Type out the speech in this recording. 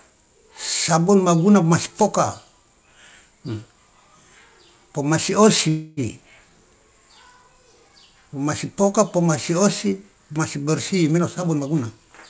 Sabun ma guna mas poka pomasi osi pomasi poka pomasi osi pomasi bersi mena sabun maguna.